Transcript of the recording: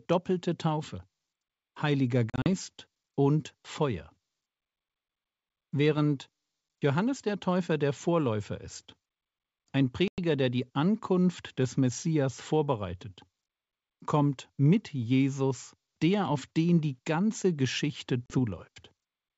doppelte Taufe. Heiliger Geist und Feuer. Während Johannes der Täufer der Vorläufer ist, ein Prediger, der die Ankunft des Messias vorbereitet, kommt mit Jesus, der auf den die ganze Geschichte zuläuft.